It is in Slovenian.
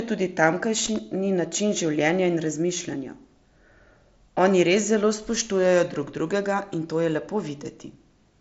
tudi tamkajšnji način življenja in razmišljanja: "Oni res zelo spoštujejo drug drugega in to je lepo videti.